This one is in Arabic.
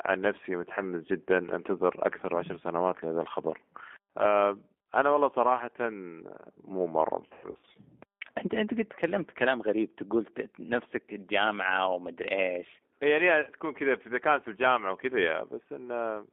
عن نفسي متحمس جدا انتظر اكثر من عشر سنوات لهذا الخبر انا والله صراحه مو مره متحمس انت انت قد تكلمت كلام غريب تقول نفسك الجامعه ومدري ايش يعني يعني تكون كذا اذا كانت في الجامعه وكذا يا بس انه